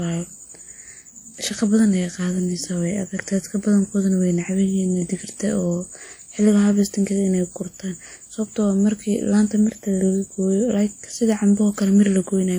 shaqa badhan ay qadaneysaah, dadaka badhankodha na way necebyihin digrta guridtedha, sidhi camba oo kale mir lagoynayo